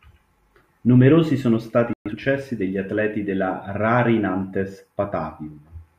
Numerosi sono stati i successi degli atleti della Rari Nantes Patavium.